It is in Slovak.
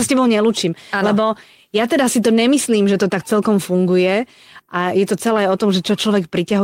s tebou nelúčim, lebo ja teda si to nemyslím, že to tak celkom funguje a je to celé o tom, že čo človek priťahuje